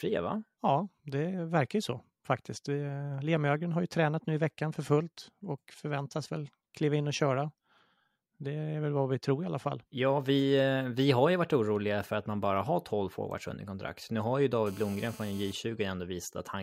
va? Ja, det verkar ju så faktiskt. Lemögen har ju tränat nu i veckan för fullt och förväntas väl kliva in och köra. Det är väl vad vi tror i alla fall. Ja, vi, eh, vi har ju varit oroliga för att man bara har 12 forwards under kontrakt. Nu har ju David Blomgren från J20 ändå visat att han